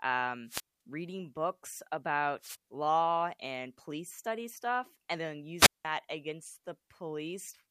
um, reading books about law and police study stuff and then using that against the police